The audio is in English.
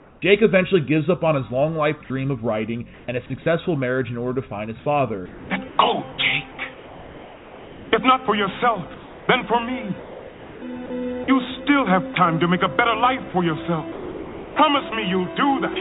Jake eventually gives up on his long life dream of writing and a successful marriage in order to find his father. Let go, Jake! If not for yourself, then for me. You still have time to make a better life for yourself. Promise me you'll do